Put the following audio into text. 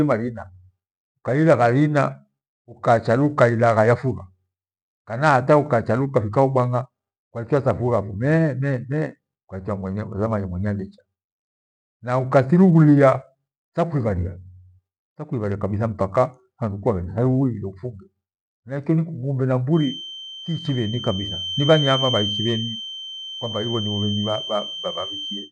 marina ukhaigha kazina ukacha luka ighaigha yafugha. Kana hata ukachaluka vikao bwang'a kwaikya safurafo meee meee kwaikya mwenye, uthama ni mwenye andicha. Na ukathirughulia thakuivaria, thakuvaria kabitha mpaka handu kwaweka hauwi ndio ufughe. Mira ikyo ni kumng'ombeza mburi thichivedi kabithaa ni vani yava vaichi venywi, kwamba iwe niuveni va- va- vavawikie